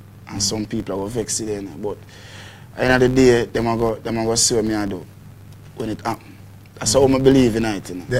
And mm. some people are going to vex it, you know. But end of the day, them are go, them are go see what me I do when it happen. That's mm. how I believe in it, you know. Yes.